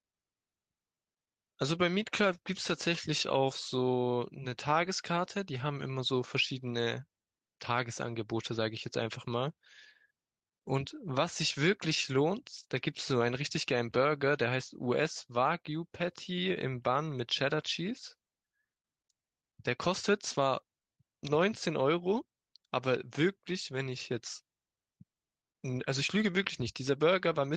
Also bei Meet Club gibt's tatsächlich auch so eine Tageskarte. Die haben immer so verschiedene Tagesangebote, sage ich jetzt einfach mal. Und was sich wirklich lohnt, da gibt's so einen richtig geilen Burger, der heißt US Wagyu Patty im Bun mit Cheddar Cheese. Der kostet zwar 19 Euro, aber wirklich, wenn ich jetzt N- Also ich lüge wirklich nicht. Dieser Burger war